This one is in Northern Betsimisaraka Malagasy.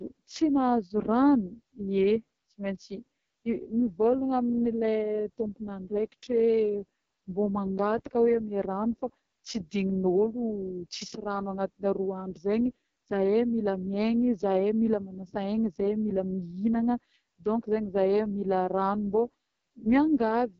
tsy nahazo rano, ye tsy mentsy mivôlagna amin'le tompon'andraikitra hoe mbô mangataka hoe ameo rano fô tsy dignin'olo tsisy rano agnatina roa andro zegny, zeh mila miegny, zeh mila manasa egny, zeh mila mihinagna, donc zeh mila rano mbô miangavy,